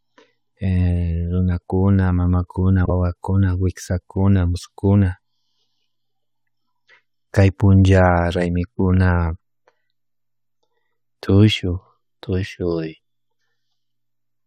runakuna mamakuna wawakuna wiksakuna muskuna kay punlla raymikuna tushuk tushuy